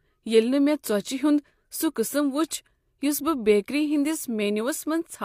ییٚلہ نہٕ مےٚ ژوچِہ ہنٛد سُہ قسم وچھ یس بہٕ بیکری ہنٛدس مینوس منٛز